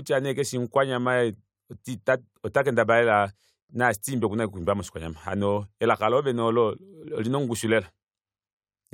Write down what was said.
kutya nee keshi omukwanyama oti ota otakendabala lela naashi tiimbi okuna ashike okwiimba moshikwanyama hano elaka loovene oolo olina ongushu lela